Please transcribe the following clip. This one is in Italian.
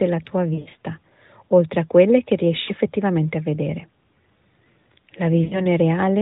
della tua vista, oltre a quelle che riesci effettivamente a vedere. La visione reale